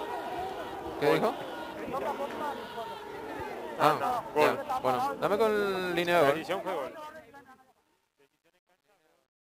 ¿Qué dijo? Ah, gol. Bueno, dame con línea de gol. Decisión fue gol. Decisión en cancha, línea gol.